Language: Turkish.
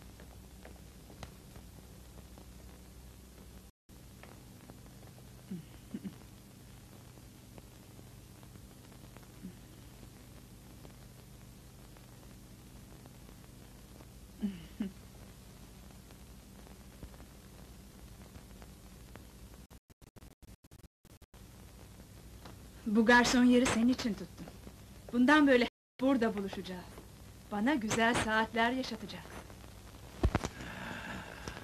Bu garson yeri senin için tuttum. Bundan böyle burada buluşacağız. Bana güzel saatler yaşatacak.